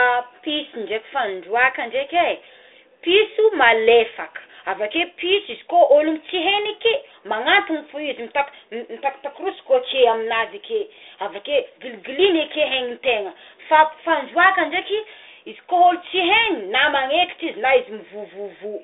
piso ndraiky fandroàka ndreky piso malefaka avakeo piso izy kô olo tsy haigny ke manantogna fo izy mita- mitakotakorosoko ké amignazy aké avaké giligiligny ake hegnin-tegna fa fandroàka ndraiky izy ko olo tsy hainy na manaikitry izy na izy mivovovo.